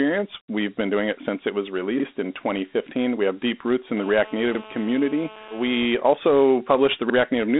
experience. We've been doing it since it was released in 2015. We have deep roots in the React Native community. We also publish the React Native